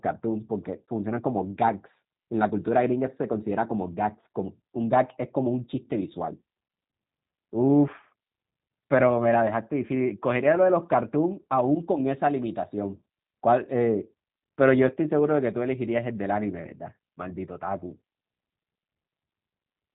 cartoons, porque funcionan como gags. En la cultura gringa eso se considera como gags, como un gag es como un chiste visual. Uf, pero me la dejaste difícil. Cogería lo de los cartoons aún con esa limitación. ¿Cuál, eh, pero yo estoy seguro de que tú elegirías el del anime, ¿verdad? Maldito Taku.